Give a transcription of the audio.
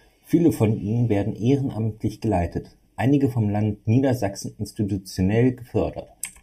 Viele von ihnen werden ehrenamtlich geleitet, einige vom Land Niedersachsen institutionell gefördert.